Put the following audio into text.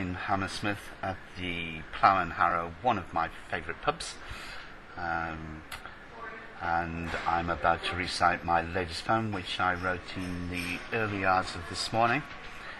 in Hammersmith at the Plough and Harrow, one of my favourite pubs, um, and I'm about to recite my latest poem, which I wrote in the early hours of this morning.